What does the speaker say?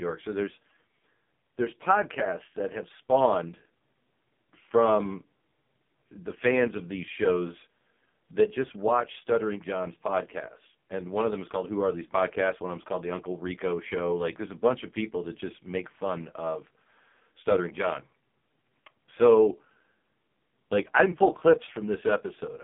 York. So there's there's podcasts that have spawned from the fans of these shows that just watch Stuttering John's podcast. And one of them is called Who Are These Podcasts? One of them is called The Uncle Rico Show. Like, there's a bunch of people that just make fun of Stuttering John. So, like, I didn't pull clips from this episode.